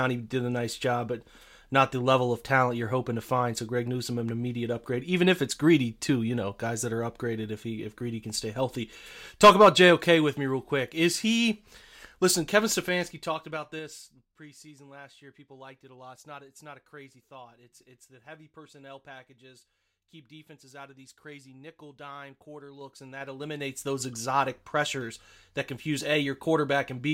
He did a nice job, but not the level of talent you're hoping to find. So Greg Newsome an immediate upgrade, even if it's Greedy too. You know, guys that are upgraded if he if Greedy can stay healthy. Talk about JOK with me real quick. Is he? Listen, Kevin Stefanski talked about this preseason last year. People liked it a lot. It's not it's not a crazy thought. It's it's the heavy personnel packages keep defenses out of these crazy nickel dime quarter looks, and that eliminates those exotic pressures that confuse a your quarterback and b